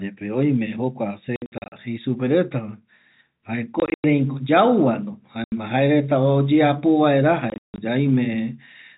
yepe oime jokua seta jei superetava jaeko ereiko yauvano jaema jaereta oyeapo vaera jaeko jaeko yaime